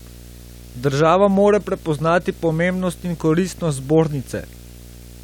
Država mora prepoznati pomembnost in koristnost zbornice.